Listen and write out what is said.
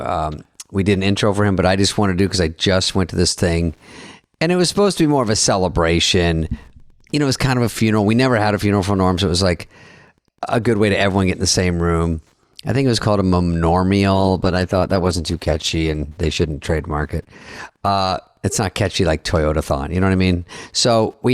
um, we did an intro for him, but I just wanted to do because I just went to this thing, and it was supposed to be more of a celebration. You know, it was kind of a funeral. We never had a funeral for Norm, so it was like a good way to everyone get in the same room. I think it was called a memorial, but I thought that wasn't too catchy and they shouldn't trademark it. Uh, it's not catchy like Toyotathon, you know what I mean? So we